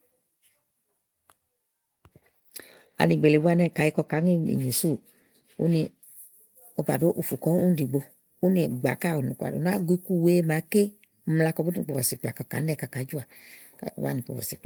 ani gbèele búá ɛnɛ̀ kayi kàá ŋe mìnyè súù ùfù ú ne ɖó ùfù kɔ úni ɖìigbo úni gbaà káà ù nàáa gu iku wèe màaké mla kɔ bù nì kpo bɔ́sìkplà kàá nɛ̀, kàá jɔà, bàáa nìkpo bɔ̀sìkplà